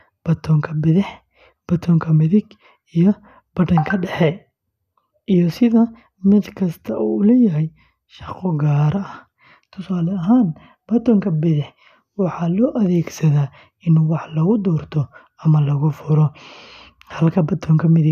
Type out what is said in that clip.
batoonka bidix, batoonka midig, iyo badhanka dhexe, iyo sida mid kasta u leeyahay shaqo gaar ah. Tusaale ahaan, batoonka bidix waxaa loo adeegsadaa in wax lagu doorto ama lagu furo, halka batoonka midig